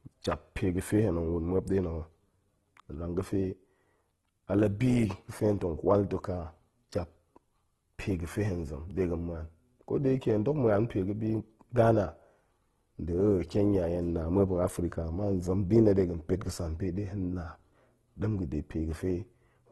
jap pe ga̱ fe hen wun muop na̱ ho, hen rang ga̱ fe a la bi ga̱ fe hen tong kwal ta̱ ka pe ga̱ fe hen zem de ga̱n ma̱an. ko da ike, hen dok ma̱an pe ga̱ bi gana nda̱ kenya hen na muop n africa ama hen zem bi na̱ de ga̱n pet ga̱sampe ɗe hen na ɗem ga̱de pe ga̱ fe